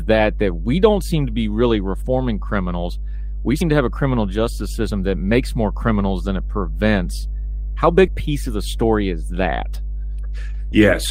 that that we don't seem to be really reforming criminals. We seem to have a criminal justice system that makes more criminals than it prevents. How big piece of the story is that? Yeah,